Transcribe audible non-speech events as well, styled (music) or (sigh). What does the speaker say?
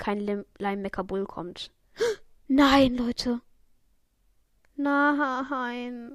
kein Limemecker Bull kommt. (gasps) Nein, Leute. Nein.